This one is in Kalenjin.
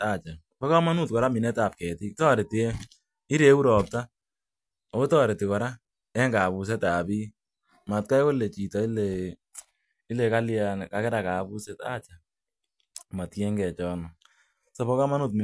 Acha. Bo komonut ine minetab ketik , toreti ireu ropta ako toreti kora eng kapuseta pik. Matkai kole chito kalian, kakerak kapuset acha motiengei chono.so bo komanut ine